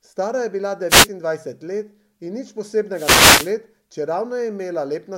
Stara je bila devetindvajset let in nič posebnega na pogled, čeravno je imela lep